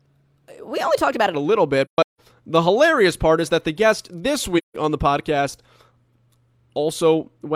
we only talked about it a little bit, but the hilarious part is that the guest this week on the podcast also